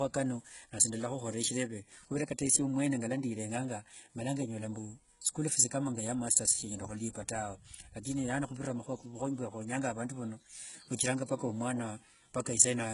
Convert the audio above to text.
kano nasi ndalahuhorera eshirebe. Huvera kata esie omwene ngalwa ndirenganga malanga nyola mbu school fees kama nga ya masters sinyala hulipa tawe lakini lano huvirira vuhonyi vwe ehonyanga avandu vuno vuchiranga mpaka omwana mpaka isaino